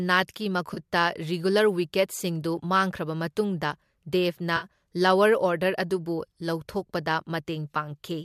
ꯑꯃꯔꯅꯥꯊꯀꯤ ꯃꯈꯨꯠꯇ ꯔꯤꯒꯨꯂꯔ ꯋꯤꯀꯦꯠꯁꯤꯡꯗꯨ ꯃꯥꯡꯈ꯭ꯔꯕ ꯃꯇꯨꯡꯗ ꯗꯦꯕꯅ ꯂꯋꯔ ꯑꯣꯔꯗꯔ ꯑꯗꯨꯕꯨ ꯂꯧꯊꯣꯛꯄꯗ ꯃꯇꯦꯡ ꯄꯥꯡꯈꯤ꯫